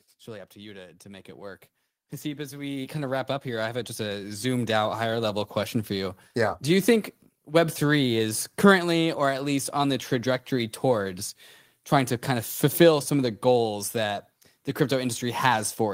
it's really up to you to to make it work Haseeb, as we kind of wrap up here, I have a, just a zoomed out, higher level question for you. Yeah. Do you think Web3 is currently, or at least on the trajectory towards, trying to kind of fulfill some of the goals that the crypto industry has for